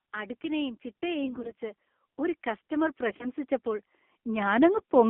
അടുക്കിനെയും ചിട്ടയെയും കുറിച്ച് ഒരു കസ്റ്റമർ പ്രശംസിച്ചപ്പോൾ ഞാനങ്ങു